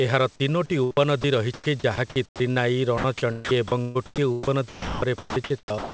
ଏହାର ତିନୋଟି ଉପନଦୀ ରହିଛି ଯାହାକି ତ୍ରିନାଇ, ରଣଚଣ୍ଡୀ, ଏବଂ ଗୋଟିଏ ଉପନଦୀ ଭାବରେ ପରିଚିତ